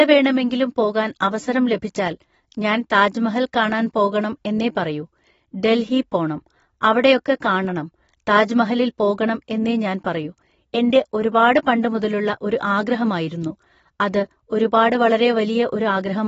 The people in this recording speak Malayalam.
വേണമെങ്കിലും പോകാൻ അവസരം ലഭിച്ചാൽ ഞാൻ താജ്മഹൽ കാണാൻ പോകണം എന്നേ പറയൂ. ഡൽഹി പോണം. അവിടെയൊക്കെ കാണണം. താജ്മഹലിൽ പോകണം എന്നേ ഞാൻ പറയൂ. എന്‍റെ ഒരുപാട് പണ്ട് മുതലുള്ള ഒരു ആഗ്രഹം ആയിരുന്നു. അത് ഒരുപാട് വളരെ വലിയ ഒരു ആഗ്രഹം